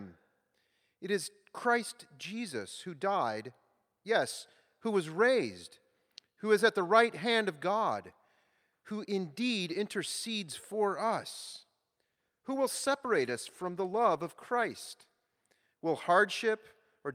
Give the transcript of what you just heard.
It is Christ Jesus who died, yes, who was raised, who is at the right hand of God, who indeed intercedes for us. Who will separate us from the love of Christ? Will hardship or